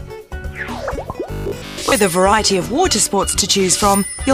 With a variety of water sports to choose from, you'll